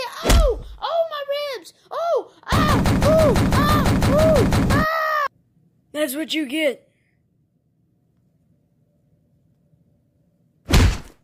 That's what you get.